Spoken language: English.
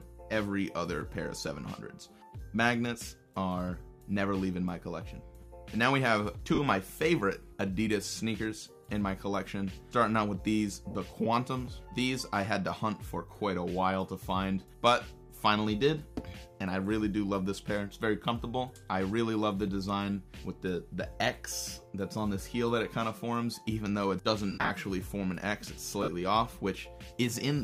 every other pair of 700s. Magnets are never leaving my collection. And now we have two of my favorite Adidas sneakers in my collection. Starting out with these, the Quantums. These I had to hunt for quite a while to find, but finally did. And I really do love this pair. It's very comfortable. I really love the design with the, the X that's on this heel that it kind of forms, even though it doesn't actually form an X, it's slightly off, which is in